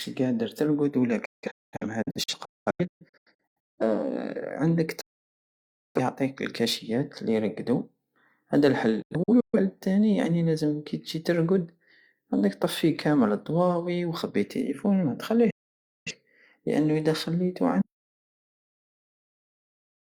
قادر ترقد ولا كاش حاجة من هاد القبيل عندك يعطيك الكاشيات الي يرقدو هاد الحل الاول والحل التاني يعني لازم كي جي ترقد عندك طفي كامل الضواوي وخبي التيليفون وخليه لانو ادا خليتو عندك